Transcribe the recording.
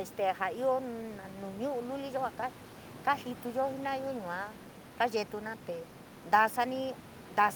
este jaa ioo nuna ñu´u luliyo a ka kaajituyo jenayo yua yetuna tee ntasani,